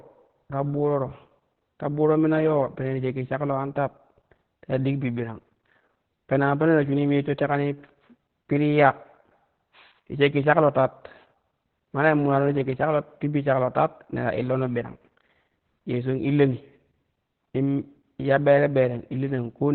ta ɓuroro ta ɓuuro mima ulawo pene ti shakki shaklo an tat ta dik bi birang pene a peno ta shinim yesho tekanni pirii ya ti shakki shaklo tat mane murano ti shakki ti bi shaklo tat ne ta illono birang yeshon illani in ya ɓere ɓere in illina in kooni